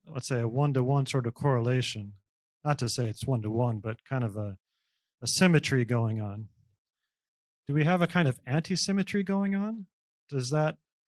let's say a one to one sort of correlation. Not to say it's one to one, but kind of a, a symmetry going on. Do we have a kind of anti symmetry going on? Does that